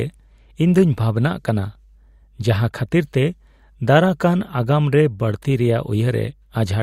ᱤᱧ ᱫᱩᱧ ᱵᱷᱟᱵᱱᱟᱜ ᱠᱟᱱᱟ, ᱡᱟᱦᱟᱸ ᱠᱷᱟᱹᱛᱤᱨ ᱛᱮ ᱫᱟᱨᱟᱠᱟᱱ ᱟᱜᱟᱢ ᱨᱮ ᱵᱟᱹᱲᱛᱤ ᱨᱮᱭᱟᱜ ᱩᱭᱦᱟᱹᱨᱮ ᱟᱡᱷᱟᱴ